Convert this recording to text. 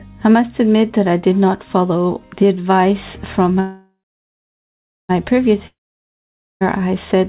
I must admit that I did not follow the advice from my previous where I said